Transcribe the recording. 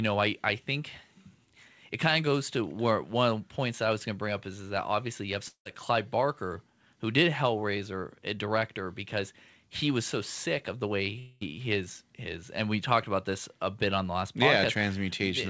know, I I think it kind of goes to where one of the points I was going to bring up is, is that obviously you have somebody like Clive Barker who did Hellraiser, a director, because he was so sick of the way he, his his and we talked about this a bit on the last podcast. Yeah, transmutation,